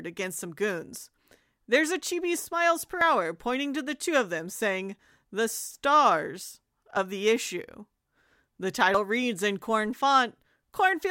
against some goons. There's a chibi smiles per hour pointing to the two of them, saying, The stars of the issue. The title reads in corn font Cornfield